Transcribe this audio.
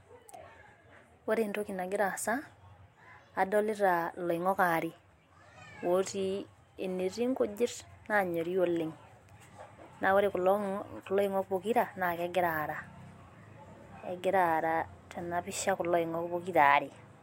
Ore entoki nagira aasa adolita iloing'ok waare looti ineeti inkujit nanyorii oleng'. Naa ore kulo oing'ok pokira naa kegira aara egira aara kulo ongok tena pisha pookira aare